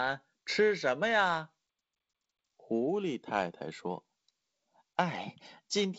晚吃什么呀？”狐狸太太说：“哎，今